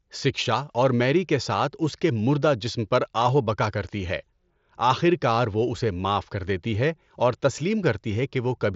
سکشا اور میری کے ساتھ اس کے مردہ جسم پر آہ و بکا کرتی ہے، آخر کار وہ اسے معاف کر دیتی ہے اور تسلیم کرتی ہے کہ وہ کبھی